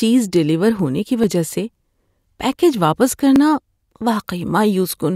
چیز ڈیلیور ہونے کی وجہ سے پیکیج واپس کرنا واقعی مایوس کن